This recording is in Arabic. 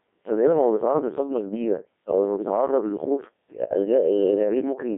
فتقريبا هو بيتعرض لصدمه كبيره او لما بيتعرض لخوف غ- غريب ممكن